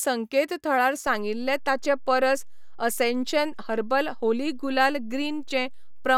संकेतथळार सांगिल्लें ताचे परस Ascension herbal Holi gulal green चें